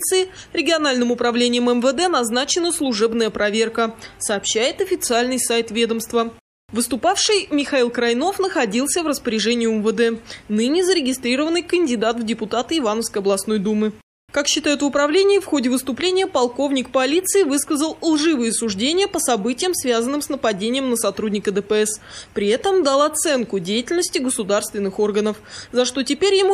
региональным управлением МВД назначена служебная проверка, сообщает официальный сайт ведомства. Выступавший Михаил Крайнов находился в распоряжении УМВД. Ныне зарегистрированный кандидат в депутаты Ивановской областной думы. Как считают в управлении, в ходе выступления полковник полиции высказал лживые суждения по событиям, связанным с нападением на сотрудника ДПС. При этом дал оценку деятельности государственных органов, за что теперь ему